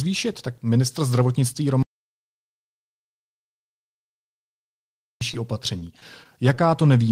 zvýšit? Tak ministr zdravotnictví Roman přísnější opatření. Jaká to nevíme.